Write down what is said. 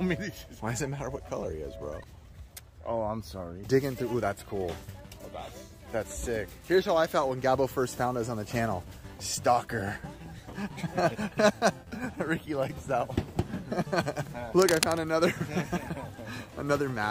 me this. Why does it matter what color he is, bro? Oh, I'm sorry. Digging through. Ooh, that's cool. That's sick. Here's how I felt when Gabo first found us on the channel. Stalker. Ricky likes that one. Look, I found another. another Mad